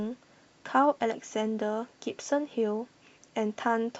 Carl Alexander Gibson Hill and Tan